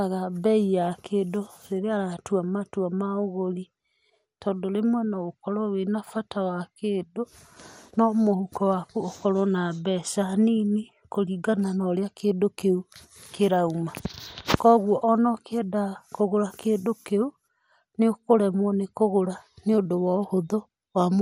mbei ya kĩndũ rĩrĩa aratua matua ma ũgũri. Tondũ rĩmwe no ũkorwo wina bata wa kĩndũ, no mũhuko waku ũkorwo na mbeca nini, kuringana na ũrĩa kũndũ kĩu kĩrauma. Kogwo ona ũkienda kũgũra kĩndũ kĩu nĩ ũkũremwo nĩ kũgũra nĩ ũndũ wa ũhuthũ wa